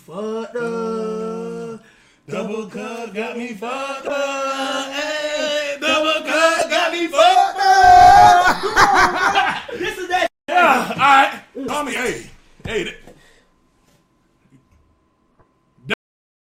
fucked up. Double cup got me fucked up. Hey, double cup got me fucked up. this is that. Yeah, all right. Tommy, hey, hey.